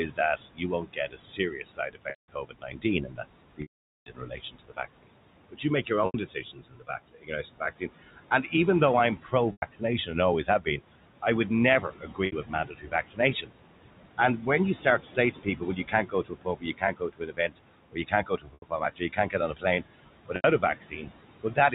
is that you won't get a serious side effect COVID 19, and that's the in relation to the vaccine. But you make your own decisions in, the relation to the vaccine. And even though I'm pro vaccination and always have been, I would never agree with mandatory vaccination. And when you start to say to people, well, you can't go to a pub or you can't go to an event or you can't go to a football match or you can't get on a plane without a vaccine, well, that